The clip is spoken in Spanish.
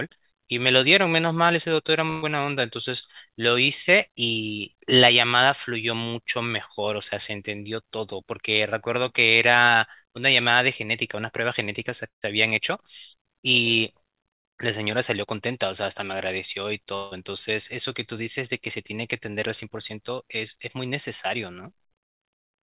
Y me lo dieron, menos mal, ese doctor era muy buena onda, entonces lo hice y la llamada fluyó mucho mejor, o sea, se entendió todo, porque recuerdo que era una llamada de genética, unas pruebas genéticas que se habían hecho y la señora salió contenta, o sea, hasta me agradeció y todo. Entonces, eso que tú dices de que se tiene que atender al 100% es, es muy necesario, ¿no?